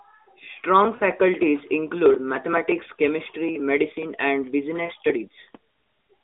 Strong faculties include mathematics, chemistry, medicine and business studies.